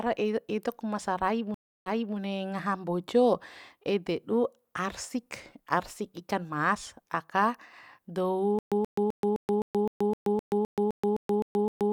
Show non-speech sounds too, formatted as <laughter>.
<unintelligible> edak ma sarai bune ngaha mbojo ede du arsik arsik ikan mas aka dou